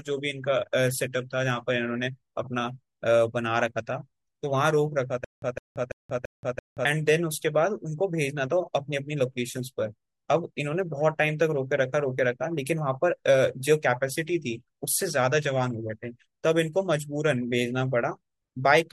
जो भी इनका सेटअप था जहाँ पर इन्होंने अपना अ, बना रखा था तो वहां रोक रखा था एंड देन उसके बाद उनको भेजना था अपनी अपनी लोकेशंस पर अब इन्होंने बहुत टाइम तक रोके रखा रोके रखा लेकिन वहां पर अ, जो कैपेसिटी थी उससे ज्यादा जवान हो गए थे तब इनको मजबूरन भेजना पड़ा बाय